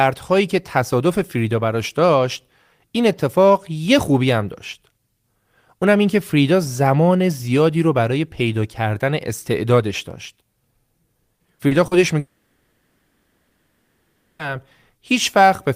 دردهایی که تصادف فریدا براش داشت این اتفاق یه خوبی هم داشت اونم اینکه فریدا زمان زیادی رو برای پیدا کردن استعدادش داشت فریدا خودش میگه بیفتم هیچ وقت به